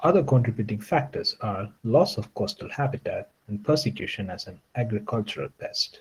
Other contributing factors are loss of coastal habitat and persecution as an agricultural pest.